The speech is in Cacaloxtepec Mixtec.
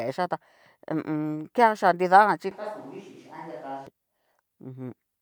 korexhia tá ho o on keaxhia nidajan chí kastonrí xhínxhi anria kaxí u jum.